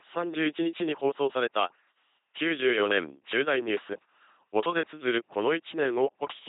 月31日に放送された94年重大ニュース音で綴るこの1年をお聞き